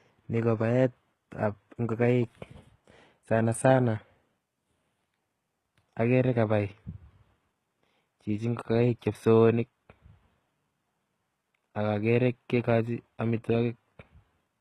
Ni kobaetab ng'okaik. Sana sana, agere kabai chichi ng'okaik che kipsoonik. Akagere kekochi amitwogik